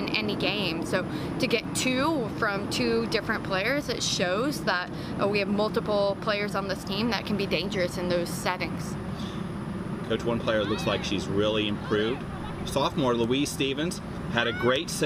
in any game. So to get two from two different players, it shows that uh, we have multiple players on this team that can be dangerous in those settings. Coach one player looks like she's really improved. Sophomore Louise Stevens had a great